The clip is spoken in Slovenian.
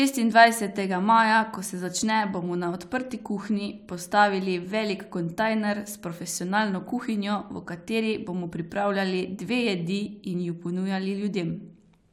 Šestindvajsetega maja, ko se začne, bomo na Odprti kuhni postavili velik kontejner s profesionalno kuhinjo, v kateri bomo pripravljali dve jedi in ju ponujali ljudem.